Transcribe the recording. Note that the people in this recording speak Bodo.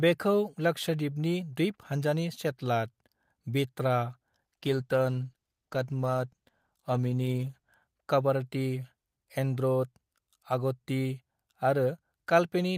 बेखौ लक्षद्वीपनि द्वीप हान्जानि चेतलाट, बित्रा, किल्टन, कदमत, अमिनी, कवरत्ती, एंड्रोथ, अगत्ती आरो कल्पेनी